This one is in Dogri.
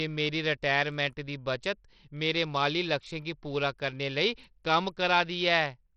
जे मेरी रटैरमैंट दी बचत मेरे माली लक्षें गी पूरा करने लेई कम्म करा दी ऐ।